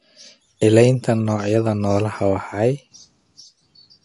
Ilaalinta noocyada noolaha waxay